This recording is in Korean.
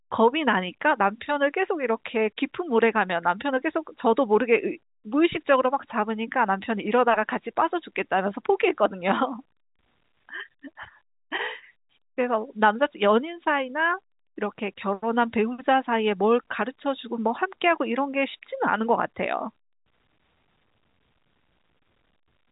겁이 나니까 남편을 계속 이렇게 깊은 물에 가면 남편을 계속 저도 모르게 의- 무의식적으로 막 잡으니까 남편이 이러다가 같이 빠져 죽겠다면서 포기했거든요. 그래서 남자, 연인 사이나 이렇게 결혼한 배우자 사이에 뭘 가르쳐 주고 뭐 함께하고 이런 게 쉽지는 않은 것 같아요.